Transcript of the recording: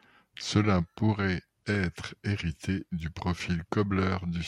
Cela pourrait être hérité du profil Cobbler du